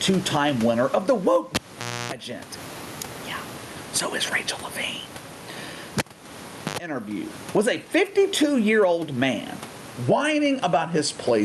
two time winner of the Woke pageant. Yeah, so is Rachel Levine. interview was a 52 year old man whining about his place